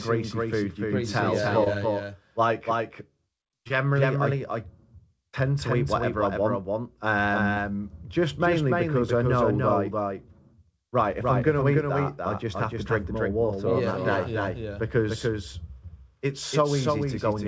and greasy food. You can Greasy, tell, yeah, but yeah. like generally, I tend to eat whatever I want. Um, just mainly because I know, like, right, if I'm going to eat that, I just have to drink more water on that day yeah. because it's so easy to go and